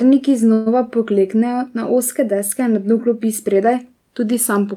verniki znova pokleknejo na ozke deske na dnu klopi spredaj, tudi sam